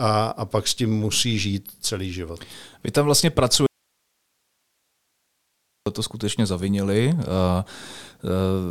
a, a pak s tím musí žít celý život. Vy tam vlastně pracujete tohleto skutečně zavinili. Eh, eh,